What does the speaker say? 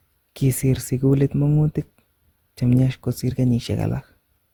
kisir sigulit mongutik chemyach kosir kenyishek alak